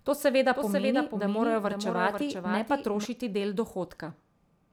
To seveda pomeni, da morajo varčevati, ne pa trošiti del dohodka.